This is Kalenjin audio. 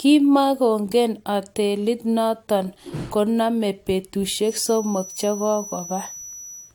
ki kimeng'en otelit noto koname betusiek somok che kokuba